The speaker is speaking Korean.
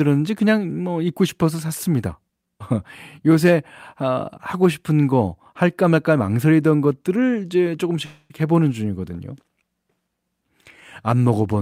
들었는지 그냥 뭐 입고 싶어서 샀습니다. 요새 아, 하고 싶은 거 할까 말까 망설이던 것들을 이제 조금씩 해보는 중이거든요. 안 먹어본